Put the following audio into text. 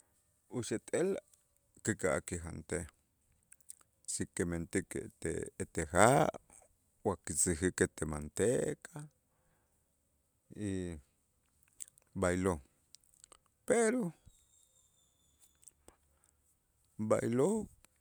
uxeet'el kika'aj kijantej si kimentik ete ete ja' wa si manteca y b'aylo', pero b'aylo'